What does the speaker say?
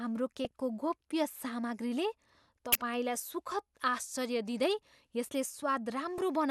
हाम्रो केकको गोप्य सामग्रीले तपाईँलाई सुखद आश्चर्य दिँदै यसले स्वाद राम्रो